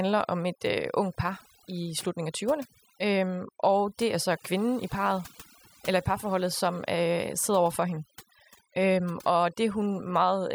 handler om et øh, ung par i slutningen af 20'erne. Øh, og det er så kvinden i parret, eller i parforholdet, som øh, sidder over for hende. Øh, og det hun meget